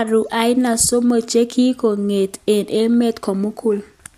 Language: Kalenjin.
aina somok chekikong'et eng emeet komugul